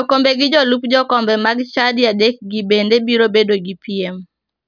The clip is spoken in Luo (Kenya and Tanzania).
Jokombe gi jolup jokombe mag chadi adekgi bende biro bedo gi piem.